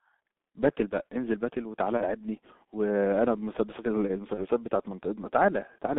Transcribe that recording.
باتل بقى انزل باتل وتعالى لعبني وانا بمسدسات ال- المسدسات بتاعت منطقتنا تعالى تعالى